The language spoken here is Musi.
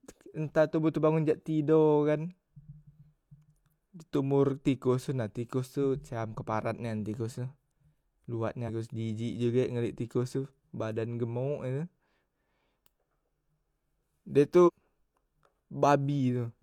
te enta toboh tu bangun jak tido kan di tumbor tikos tu na tikos tu cam keparat nian tikos tu luwat nian tikos jijik juge ngelik tikos tu badan gemok e tu, da tu babi tu,